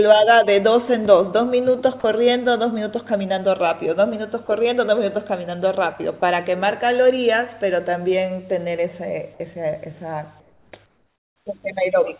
lo haga de dos en dos, dos minutos corriendo, dos minutos caminando rápido, dos minutos corriendo, dos minutos caminando rápido, para quemar calorías, pero también tener ese, ese, esa, ese tema aeróbico.